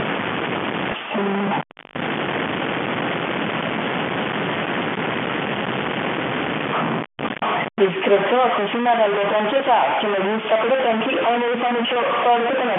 Sí. Pues creo que voy a cocinar algo tranqui, o sea, que me gusta, pero tranqui, a mí me gusta mucho todo lo que tenga